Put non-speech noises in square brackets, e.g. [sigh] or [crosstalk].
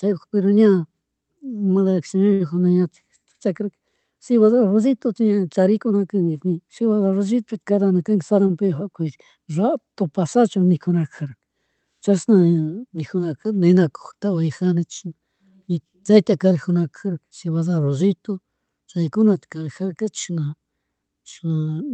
chaypuk pero ña imalaya kasha yuyakuna yachan chaykuna cebada arrocito, chay ña charikuna kan yaku, cebada arrocito cada saranpeon hapijika rato pashakun nijunakarka [noise] chashna nijunarkarka, ninakugta uyarjani chishna y chayta karagjunakarka cebada arrozllito chaykunata karajarka chishna chishna